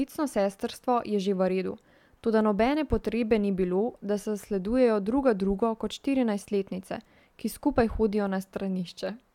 Poklicno sestrstvo je že v redu, toda nobene potrebe ni bilo, da zasledujejo druga drugo kot štirinajstletnice, ki skupaj hodijo na stranišče.